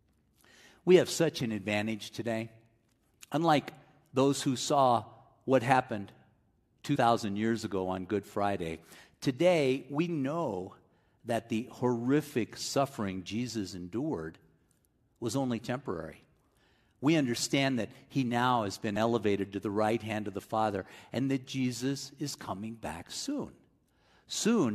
We have such an advantage today. Unlike those who saw what happened 2,000 years ago on Good Friday, today we know that the horrific suffering Jesus endured was only temporary. We understand that he now has been elevated to the right hand of the Father and that Jesus is coming back soon. Soon,